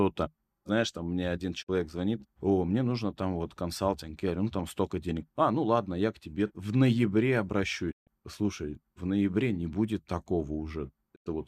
что-то. Знаешь, там мне один человек звонит, о, мне нужно там вот консалтинг, я говорю, ну там столько денег. А, ну ладно, я к тебе в ноябре обращусь. Слушай, в ноябре не будет такого уже, вот